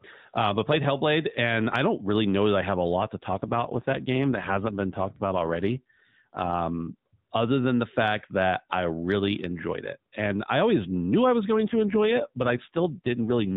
Uh, but played Hellblade, and I don't really know that I have a lot to talk about with that game that hasn't been talked about already. Um, other than the fact that I really enjoyed it. And I always knew I was going to enjoy it, but I still didn't really